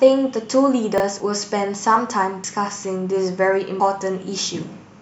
think the two leaders will spend some time discussing this very important issue